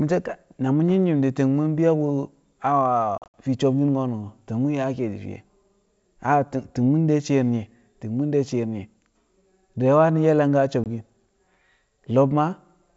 mu̱ so̱ ka ti̱ng na mu̱ nyɪm nyi̱m di̱ ti̱ng mu̱ bi̱yo̱ bu̱ a fii sobkin ko̱ ti̱ng mu̱ yaa ke̱e̱shi̱ fiye a ti̱ng mu̱ de shi̱i̱r nyi ti̱ng de shi̱i̱ ƴi di̱re̱ wani̱ ƴe̱ langka sobkin lo̱b ma